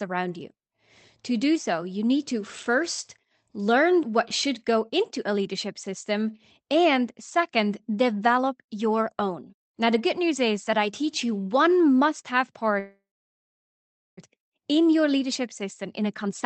around you. To do so, you need to first learn what should go into a leadership system, and second, develop your own. Now, the good news is that I teach you one must have part in your leadership system in a concise,